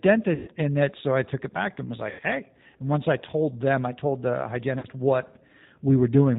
dentist and that, so I took it back to him and was like, hey. And once I told them, I told the hygienist what we were doing,